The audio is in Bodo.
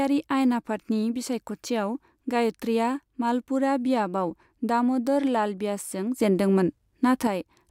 आयेन आफादनि बिसायख'थियाव गायत्रीया मालपुरा बियाबाव दाम'दर लाल ब्यासजों जेन्दोंमोन, नाथाय